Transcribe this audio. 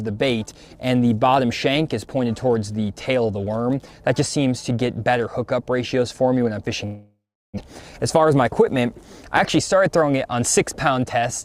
the bait and the bottom shank is pointed towards the tail of the worm. That just seems to get better hookup ratios for me when I'm fishing As far as my equipment, I actually started throwing it on six pound test